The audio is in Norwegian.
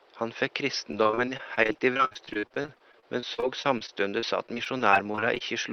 Han fekk kristendommen heilt i vrangstrupen, men såg samstundes at misjonærmora ikkje